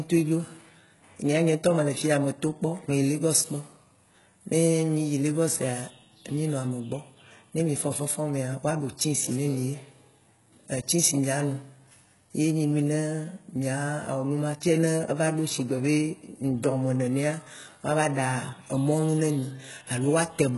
toe dzro. Nyea nye ŋtɔ mele fiya meto kpɔ, meyi Lagos kpɔ. Ne mì yi Lagosa mì nɔ amegbɔ. Ne mí fɔ̃ fɔ̃fɔ̃mea, woaɖo tsiŋsi ne mi ye. Tsiŋsi mia nu, ye nye nu yi ne mìa wɔ nu ma, ne eva ɖo sgbe be ŋdɔ me nenea, woava ɖa mɔlu ne mì, alo woa te